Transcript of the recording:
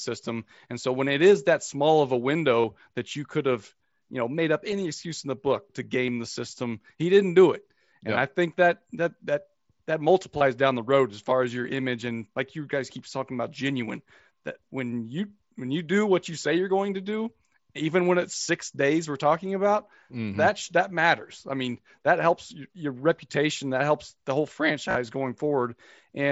system. And so when it is that small of a window that you could have, you know, made up any excuse in the book to game the system, he didn't do it. And yep. I think that that that that multiplies down the road as far as your image and like you guys keep talking about genuine that when you when you do what you say you're going to do even when it's six days we're talking about, mm-hmm. that sh- that matters. I mean, that helps your, your, reputation. That helps the whole franchise going forward.